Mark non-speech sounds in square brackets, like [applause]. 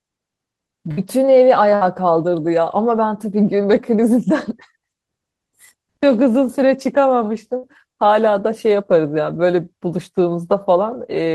Bütün evi ayağa kaldırdı ya. Ama ben tabii gülme krizinden [laughs] çok uzun süre çıkamamıştım. Hala da şey yaparız ya böyle buluştuğumuzda falan e,